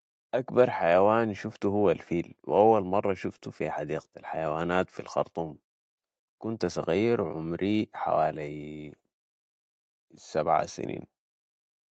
اكبر حيوان شفتو هو الفيل واول مره شفته في حديقه الحيوانات في الخرطوم كنت صغير عمرى حوالي سبعه سنين